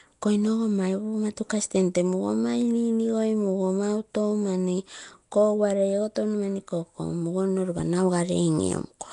koini go mai ama. Mokina temtemmugu ama ini inigou muguo mautou mani, kogualei ogo touno mani kokomu guo nno ropa naugalei lolomuguo.